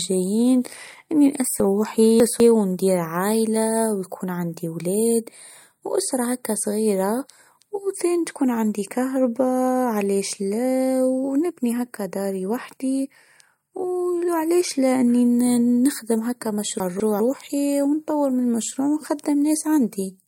الجايين ودي اسس روحي وندير عائله ويكون عندي اولاد واسره هكا صغيره وزين تكون عندي كهرباء عليش لا ونبني هكا داري لوحدي وعليش ونخدم هكا مشروعي الروحي ونطور من مشروع وخدم ناس عندي